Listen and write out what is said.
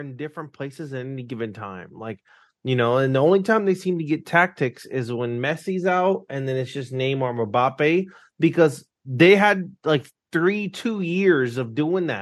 in different places at any given time. Like, you know, and the only time they seem to get tactics is when Messi's out, and then it's just Neymar, Mbappe, because they had like three, two years of doing that,